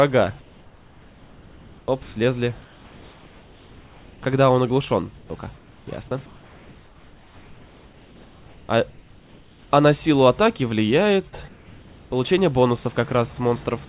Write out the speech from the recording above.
врага. Оп, слезли. Когда он оглушен только. Ясно. А, а на силу атаки влияет Получение бонусов как раз с монстров.